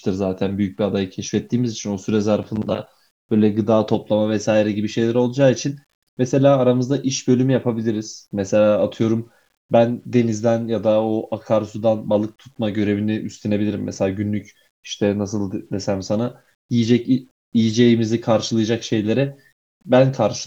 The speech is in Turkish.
zaten büyük bir adayı keşfettiğimiz için o süre zarfında böyle gıda toplama vesaire gibi şeyler olacağı için mesela aramızda iş bölümü yapabiliriz. Mesela atıyorum ben denizden ya da o akarsudan balık tutma görevini üstlenebilirim. Mesela günlük işte nasıl de- desem sana yiyecek yiyeceğimizi karşılayacak şeylere ben